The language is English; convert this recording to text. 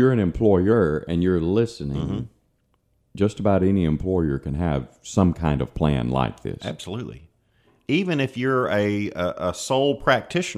you're an employer and you're listening. Mm-hmm just about any employer can have some kind of plan like this. Absolutely. Even if you're a, a, a sole practitioner,